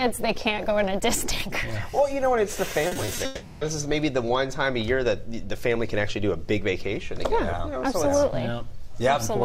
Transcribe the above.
kids they can't go on a Disney cruise. Yeah. Well, you know, and it's the family thing. this is maybe the one time a year that the family can actually do a big vacation. Again, yeah, you know, absolutely. yeah,